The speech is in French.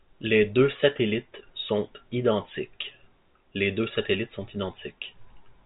Les deux satellites sont identiques.